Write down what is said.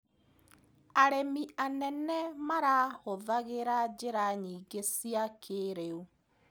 Arĩmi anene marahũthĩra njĩra nyingĩ cia kĩrĩu.